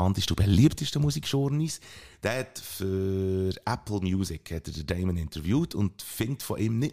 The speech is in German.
bekanntesten und beliebtesten Musikjourneys, der hat für Apple Music hat er Damon interviewt und findet von ihm nicht